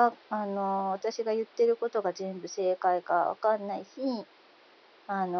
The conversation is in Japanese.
が、あの私が言ってることが全部正解かわかんないしあの